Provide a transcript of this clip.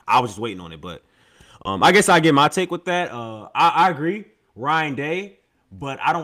I was just waiting on it. But um, I guess I get my take with that. Uh, I, I agree, Ryan Day, but I don't